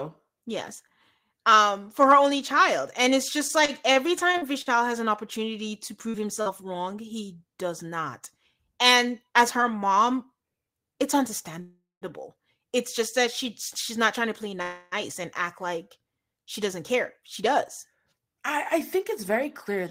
Yes. Um, for her only child. And it's just like every time Vishal has an opportunity to prove himself wrong, he does not. And as her mom, it's understandable. It's just that she she's not trying to play nice and act like she doesn't care. She does. I, I think it's very clear